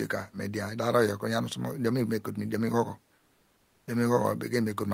te ka me dia edar nu oyor eni ekuru yan idun oun nu me kotua mu idiom lhohor, idun ihohor bekerig me kotuam mu